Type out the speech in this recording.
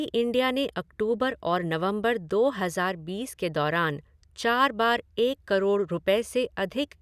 India ने अक्टूबर और नवंबर दो हज़ार बीस के दौरान चार बार एक करोड़ रुपये से अधिक